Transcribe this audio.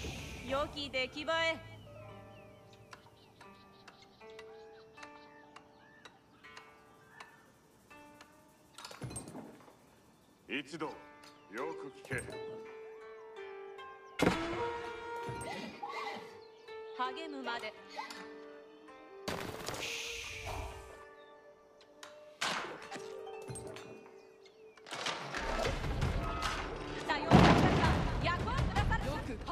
き出来栄え一度よく聞け励むまで